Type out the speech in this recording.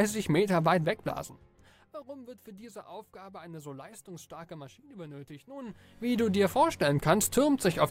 Meter weit wegblasen. Warum wird für diese Aufgabe eine so leistungsstarke Maschine benötigt? Nun, wie du dir vorstellen kannst, türmt sich auf